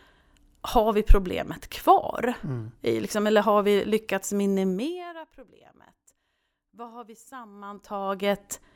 har vi problemet kvar? Mm. I, liksom, eller har vi lyckats minimera problemet? Vad har vi sammantaget